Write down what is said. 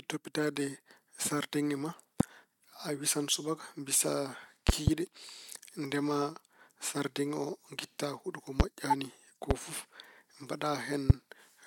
yiɗi toppitaade sardiŋŋe ma, a wisan subaka, mbisa kikiiɗe. Ndema sardiŋŋe o, ngitta huɗo ko moƴƴaani ko fof. Mbaɗa hen